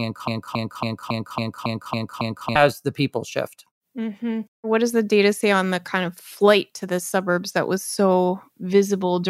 as the people shift. Mm-hmm. What does the data say on the kind of flight to the suburbs that was so visible